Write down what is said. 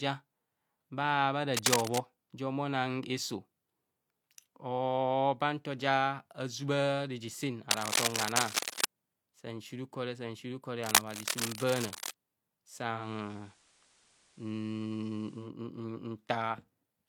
ja bha raje hobho jo humo nang eso, hoba nto ja azuba reje sen aharaa hotom hanaa. Sa shi rukore ano obhazi su- vanaa san nn nnn nta